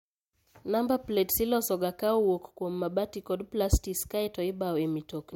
Namba plets iloso ga ka owuok kum mabati kod plastis kae to ibao e mitokni.